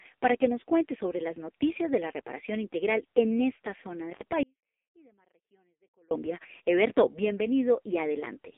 para que nos cuente sobre las noticias de la reparación integral en esta zona país Colombia. Eberto, bienvenido y adelante.